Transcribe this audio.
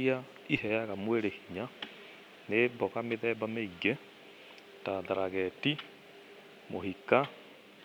irĩa iheaga mwĩrĩ hinya, nĩ mboga mĩthemba mĩingĩ, ta tharageti, mũhika,